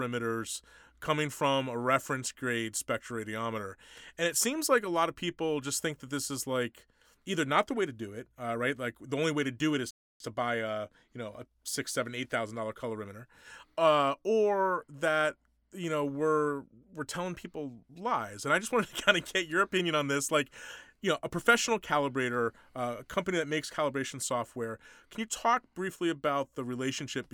colorimeters coming from a reference grade spectroradiometer. And it seems like a lot of people just think that this is like either not the way to do it, uh, right? Like the only way to do it is to buy a you know a six, seven, eight thousand dollar colorimeter, uh, or that you know we're we're telling people lies and i just wanted to kind of get your opinion on this like you know a professional calibrator uh, a company that makes calibration software can you talk briefly about the relationship